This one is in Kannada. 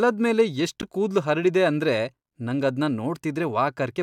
ನೆಲದ್ಮೇಲೆ ಎಷ್ಟ್ ಕೂದ್ಲು ಹರ್ಡಿದೆ ಅಂದ್ರೆ ನಂಗದ್ನ ನೋಡ್ತಿದ್ರೆ ವಾಕರ್ಕೆ